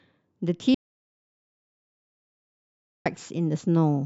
the thief tracks in the snow